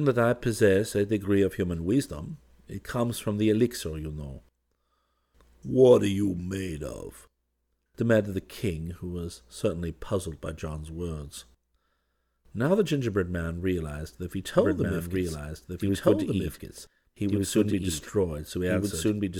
that I possess a degree of human wisdom. It comes from the elixir, you know. What are you made of? demanded the king, who was certainly puzzled by John's words. Now the gingerbread man realized that if he told the Mifkets he was good to eat. He would soon be destroyed, so he answered,